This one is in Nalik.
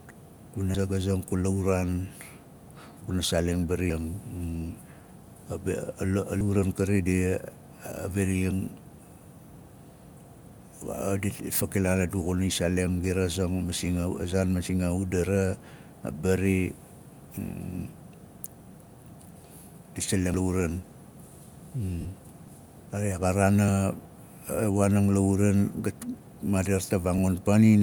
Kula zagazang kula araan kuna saaleng mbari ang a be- ala- a a lauran kari dit firing a- a dit fakilaan adu xuna i saaleng firazing a zaan masing a udara a bari dit saleng la uran a re a raan a- a iwaan ing la uran gat maadit tavaangun paaninaraan